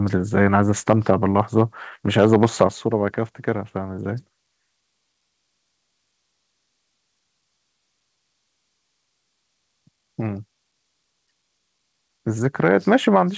عامل ازاي انا عايز استمتع باللحظه مش عايز ابص على الصوره وبعد كده افتكرها فاهم ازاي مم. الذكريات ماشي ما عنديش